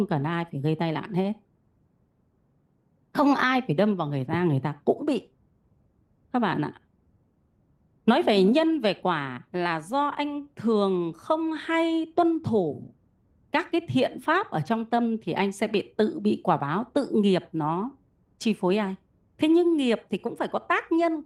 cần ai phải gây tai nạn hết không ai phải đâm vào người ta người ta cũng bị các bạn ạ nói về nhân về quả là do anh thường không hay tuân thủ các cái thiện pháp ở trong tâm thì anh sẽ bị tự bị quả báo tự nghiệp nó chi phối ai thế nhưng nghiệp thì cũng phải có tác nhân